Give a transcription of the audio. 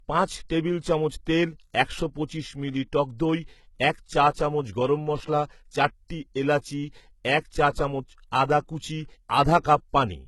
পাঁচ টেবিল চামচ তেল একশো পঁচিশ মিলি টক দই এক চা চামচ গরম মশলা চারটি এলাচি এক চা চামচ আদা কুচি আধা কাপ পানি